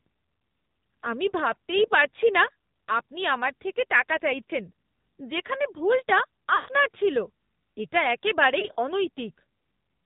আমি ভাবতেই পারছি না আপনি আমার থেকে টাকা চাইছেন যেখানে ভুলটা আপনার ছিল। এটা একেবারেই অনৈতিক।